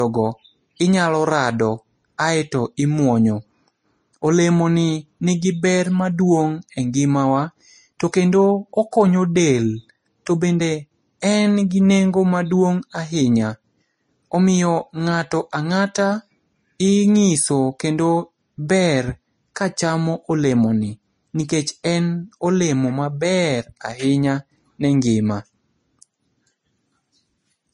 tindogo inyalo rado aeto imwonyo. Olemoni nigi ber maduong' e ngimawa. To kendo okonyo del. To bende en gi nengo maduong' ahinya. Omiyo ng'ato ang'ata ing'iso kendo ber kachamo olemoni, nikech en olemo maber ahinya ne ngima.